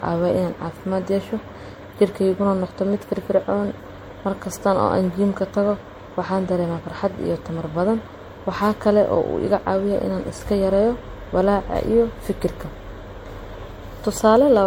igacawiyo in an cafimad yesho jirkeyga uu noqdo mid firfircoon markasta an jimka tago waxa darema farxad iyo tamarnadan waxa igacawiya in an iskailaliyo fikirka, tusale